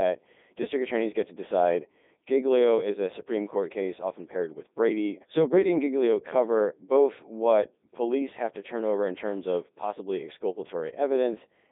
that district attorneys get to decide. Giglio is a Supreme Court case often paired with Brady. So Brady and Giglio cover both what police have to turn over in terms of possibly exculpatory evidence